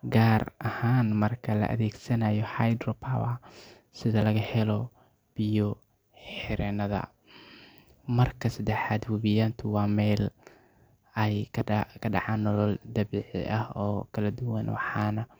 gaar ahaan marka la adeegsado hydropower sida laga helo biyo-xireennada. Marka saddexaad, webiyadu waa meel ay ka dhacaan nolol dabiici ah oo kala duwan, waxaana